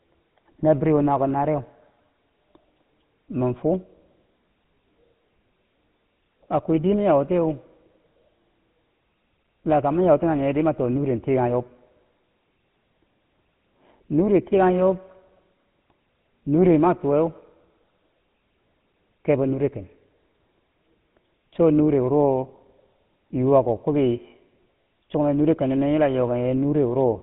nabirewa nako nareu man fu a kwai diye ma yautiyeu lakambo ma yauti ye ri mato nureu tikanghem yob nure tikanghe yob nure ma tuweu kebou nure ken cho nure wuro yuwako kwabi chokye nure kendo nin yila yoken ye nure nure wuro